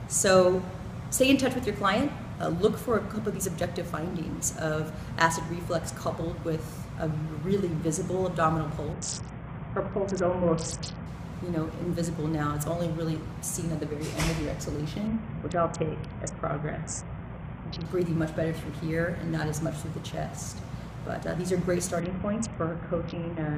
So stay in touch with your client. Uh, look for a couple of these objective findings of acid reflux coupled with a really visible abdominal pulse. Her pulse is almost, you know, invisible now. It's only really seen at the very end of your exhalation, which I'll take as progress. And she's breathing much better through here and not as much through the chest. But uh, these are great starting points for coaching uh,